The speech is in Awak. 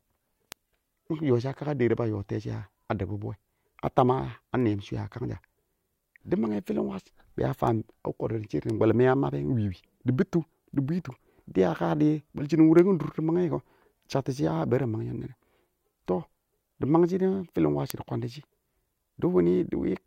ɪng lɔ shɪ dɛrɪ ba yɔ a kaka mangbʊ tɛɛ shiyɛ a di bʊbʊwɛ a tam a nɛm shɪ shwɪyan sha kang sha dɪ mangɛ filim wash bɛɛ a faam a mam bwal kʊdʊ shɪrr, bwɛl mɛɛ a mab wɛ a bɪm dɪ bwitʊ dɪ bwitʊ dɪya kə shɪdo bwal wʊrɛkin dʊr dɪ mangɛ kɪ tabshiya ɪng mang dɪ mang chi wɪ fillin wash dɪ kwandi shɪ, dɪ wini dɪ wii